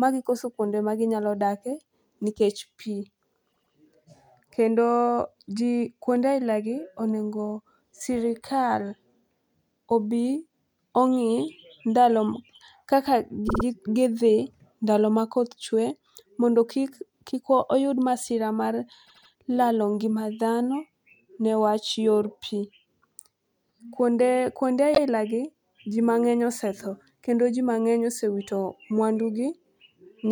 magi koso kuonde ma ginyalo dake nikech pii. Kendo jii kuonde aila gi onego sirikal obi ong'i ndalo kaka gi gidhi ndalo ma koth chwe mondo kik kik oyud masira mar lalo ngima dhano newach yor pii. Kuonde kuonde aila gi jii mang'eny osetho kendo jii mang'eny osewito ngima gi